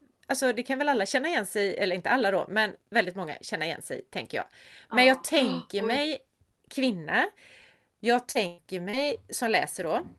Alltså det kan väl alla känna igen sig, eller inte alla då, men väldigt många känna igen sig tänker jag. Men jag tänker mig kvinna. Jag tänker mig, som läser då,